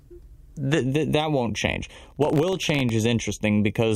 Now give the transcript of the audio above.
Th- th- that won't change. What will change is interesting because